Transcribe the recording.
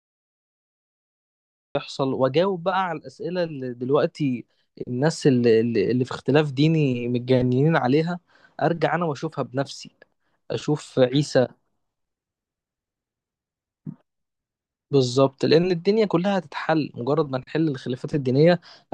عيسى بيحصل واجاوب بقى على الاسئلة اللي دلوقتي الناس اللي, اللي اللي في اختلاف ديني متجننين عليها ارجع انا واشوفها بنفسي اشوف عيسى بالظبط لان الدنيا كلها هتتحل مجرد ما نحل الخلافات الدينيه